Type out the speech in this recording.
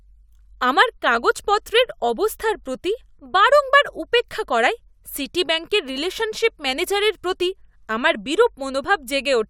আমার কাগজপত্রের অবস্থার প্রতি বারংবার উপেক্ষা করায় সিটিব্যাঙ্কের রিলেশনশিপ ম্যানেজারের প্রতি আমার বিরূপ মনোভাব জেগে